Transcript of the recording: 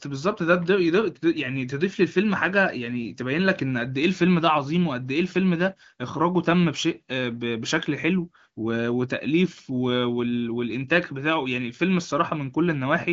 بالظبط ده بده يض- يعني تضيف للفيلم حاجه يعني تبين لك ان قد ايه الفيلم ده عظيم وقد ايه الفيلم ده اخراجه تم بشيء آه، ب- بشكل حلو و- وتاليف و- وال- والانتاج بتاعه يعني الفيلم الصراحه من كل النواحي